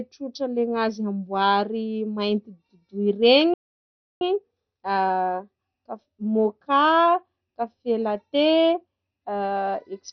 trotra le gnazy amboary mainty bodoy regny, kaf- môka, kafe late,